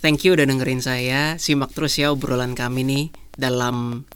thank you udah dengerin saya simak terus ya obrolan kami nih dalam